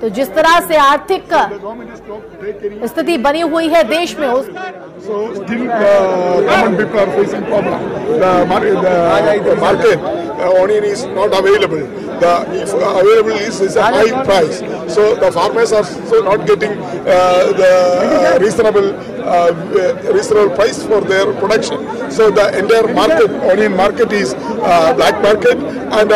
तो जिस तरह से आर्थिक स्थिति बनी हुई है देश में उस market onion is not available the availability available is, is a high price. So the farmers are so not getting uh, the reasonable uh, uh, reasonable price for their production. So the entire market, onion market is uh, black market and